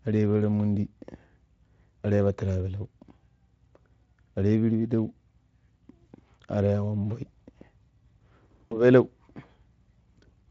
are patiran mundi, are patirapeleu are pirpiɗeu are ƙonvoi kupeleu.